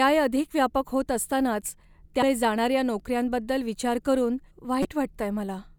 I. अधिक व्यापक होत असतानाच त्यामुळे जाणाऱ्या नोकऱ्यांबद्दल विचार करून वाईट वाटतंय मला.